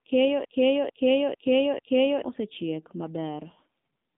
Keyo osechiek maber.